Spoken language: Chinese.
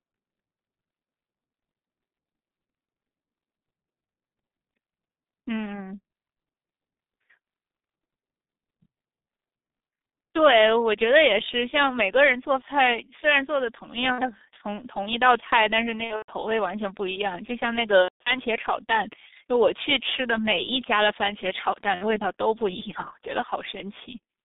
嗯，对，我觉得也是，像每个人做菜，虽然做的同一样的同同一道菜，但是那个口味完全不一样。就像那个番茄炒蛋，就我去吃的每一家的番茄炒蛋道都不一样，我觉得好神奇。